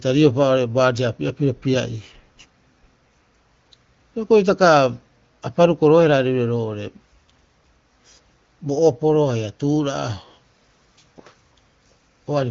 riopa oo'ore baariha api'apiro pia'ii. Hioko'i hitaka a parukoroehara are'ure roo'ore bo oporo haia tuura'a o